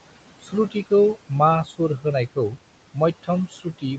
श्रृटिखौ मा सुर होनायखौ मध्यम श्रुटि